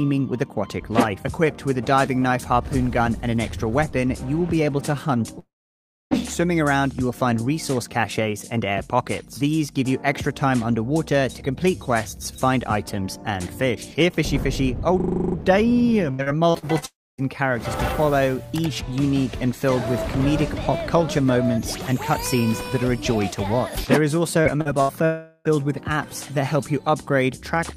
teeming with aquatic life. Equipped with a diving knife, harpoon gun, and an extra weapon, you will be able to hunt fish. Swimming around, you will find resource caches and air pockets. These give you extra time underwater to complete quests, find items, and fish. Here, Fishy Fishy, oh damn! There are multiple and characters to follow, each unique and filled with comedic pop culture moments and cutscenes that are a joy to watch. There is also a mobile phone filled with apps that help you upgrade, track